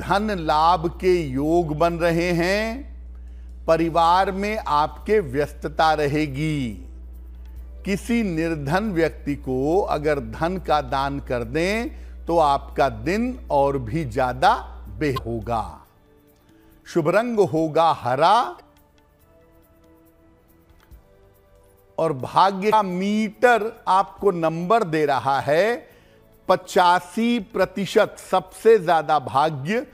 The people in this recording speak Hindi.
धन लाभ के योग बन रहे हैं परिवार में आपके व्यस्तता रहेगी किसी निर्धन व्यक्ति को अगर धन का दान कर दें तो आपका दिन और भी ज्यादा बेहतर होगा शुभ रंग होगा हरा और भाग्य का मीटर आपको नंबर दे रहा है पचासी प्रतिशत सबसे ज्यादा भाग्य